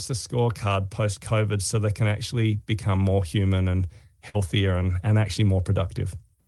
the scorecard post COVID so they can actually become more human and healthier and, and actually more productive.